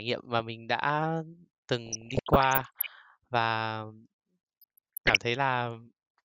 nghiệm mà mình đã từng đi qua và cảm thấy là